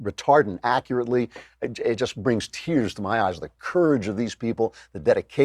retardant accurately. It, it, just brings tears to my eyes. The courage of these people, the dedication.